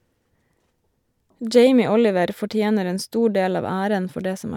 Jamie Oliver fortjener en stor del av æren for det som